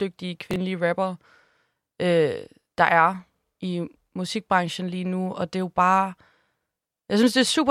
dygtige kvindelige rapper, øh, der er i musikbranchen lige nu, og det er jo bare... Jeg synes, det er super